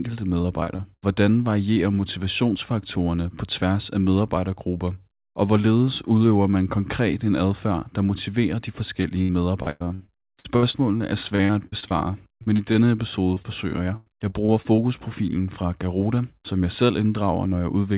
enkelte medarbejder? Hvordan varierer motivationsfaktorerne på tværs af medarbejdergrupper? Og hvorledes udøver man konkret en adfærd, der motiverer de forskellige medarbejdere? Spørgsmålene er svære at besvare, men i denne episode forsøger jeg. Jeg bruger fokusprofilen fra Garuda, som jeg selv inddrager, når jeg udvikler